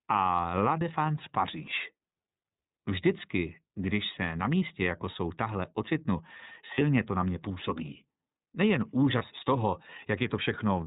a La Défense Paříž. Vždycky, když se na místě, jako jsou tahle, ocitnu, silně to na mě působí. Nejen úžas z toho, jak je to všechno